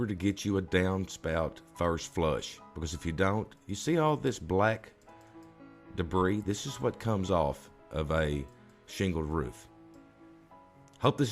to get you a downspout first flush because if you don't, you see all this black debris. This is what comes off of a shingled roof. Hope this